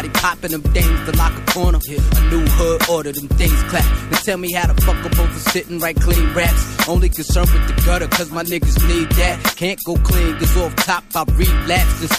popping them things to lock a corner. Yeah. A new hood order, them things clap. And tell me how the fuck up am supposed to sit clean raps. Only concerned with the gutter, cause my niggas need that. Can't go clean, cause off top I relapse and